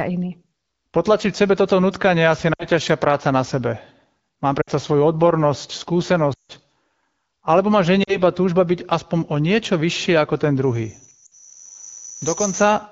iní. Potlačiť v sebe toto nutkanie je asi najťažšia práca na sebe. Mám predsa svoju odbornosť, skúsenosť. Alebo ma ženie iba túžba byť aspoň o niečo vyššie ako ten druhý. Dokonca,